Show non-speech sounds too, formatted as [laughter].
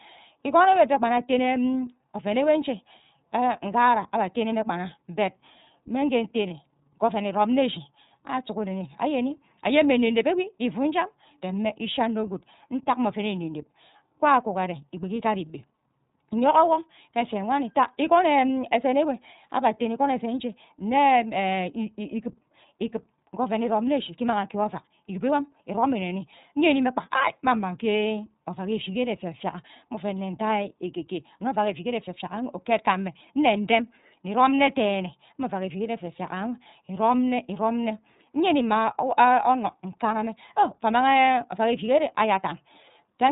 igon enwe mbiakpan aten [hesitation] oven enwe nje [hesitation] ngara atene mme gban nna but mme nje ntene nkor oven irom nne eshi awo sughoren ayeni anyen mma eneneb enwe ifu njam ndem ishi anno guud ntak mme oven meb eneb kueh atu akukere igbeki ka ari igbe nyogor wo ke efia wan nta nwe [hesitation] ezen ewe aba atene igon esem me nne ikibe ikib. Ghe oven iram nne eshi ke ignang akie ovak ikib ewem iromi nne nni nyeni mme kpa [hesitation] mma mme nkie ovak ke evikere efie fiaka me nne ndui ekie kie nne ovak evikere efiefiak ghen enwe uket gam mme nne ndem nni irom nne dene mme ovak evikere efiefiaka enwe irom nne irom nne nyeni mma [hesitation] onno nkana mme [hesitation] va mang [hesitation] ovok efi efikere aya dan nge